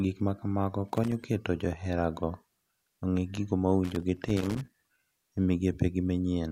Gik ma kamago konyo e keto joherago ong'e gigo ma owinjo kitim e migepegi manyien